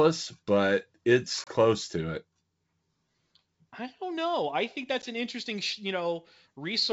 but it's close to it. I don't know. I think that's an interesting, you know, resource